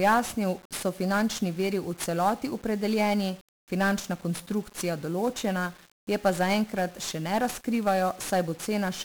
pojasnil, so finančni viri v celoti opredeljeni, finančna konstrukcija določena, je pa zaenkrat še ne razkrivajo, saj bo cena